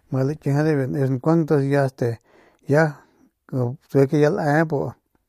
ma lakijide biu neus nkuang ntuns ya kese laayp